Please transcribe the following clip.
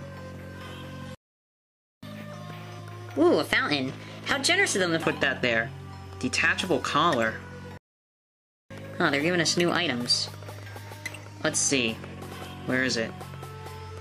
Ooh, a fountain. How generous of them to put that there. Detachable collar. Huh, they're giving us new items. Let's see. Where is it?